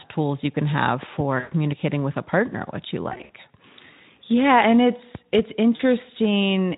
tools you can have for communicating with a partner what you like. Yeah, and it's it's interesting